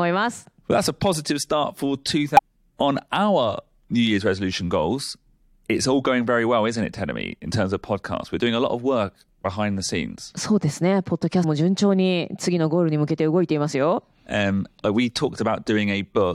思います。Well, that's a positive start for on our New Year's resolution goals. it's all going very well, isn't it, Tenemy, in terms of podcasts? We're doing a lot of work behind the scenes. そうですね。ポッドキャも順調に次のゴールに向けて動いていますよ。Um, uh, we talked about doing a book,